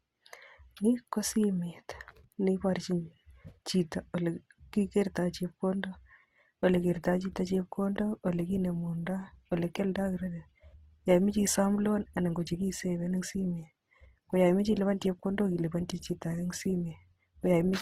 Ni ko simet ne ibarjin chito ole kikertoi chepkondok ole kertoi chito chepkondok, ole kinemundoi, ole kialdoi credit. Yo imoche isoom loan anan ko chekiisepen eng simet. Ko yo imache ilipan chepkondok ilipanji chito age eng simet, ko yo imoche